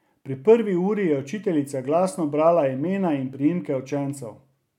Pri prvi uri je učiteljica glasno brala imena in priimke učencev.